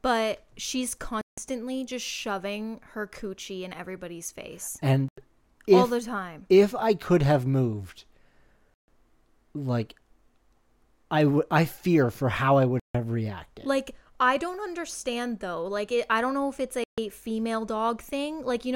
but she's constantly just shoving her coochie in everybody's face. And if, all the time. If I could have moved, like I would I fear for how I would have reacted. Like I don't understand though. Like it, I don't know if it's a female dog thing. Like you